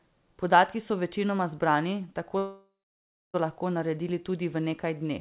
Podatki so večinoma zbrani, tako lahko naredili tudi v nekaj dneh.